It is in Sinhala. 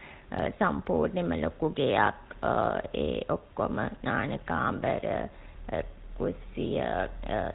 සම්පූර්ණයෙන්ම ලොකු ගෙයක් ඒ ඔක්කොම නාන කාමර, කුස්සිය,